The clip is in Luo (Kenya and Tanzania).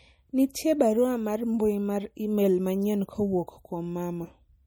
nitie barua mar mbui mar email manyien kowuok kuom mama